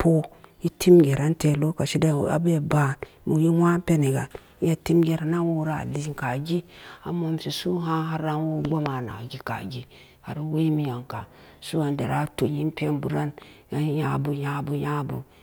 etim gerante lokaciden abe-ba'an bon nwa peniga iya timgeran-nan wora alien kagi amomsi su'u ha'an har anwo pboma nagi kagi har wemiyan ka'an su'an deran atu'en penburan an nyabu, nyabu, nyabu